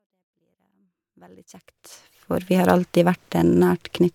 Og det blir veldig kjekt, for vi har alltid vært en nært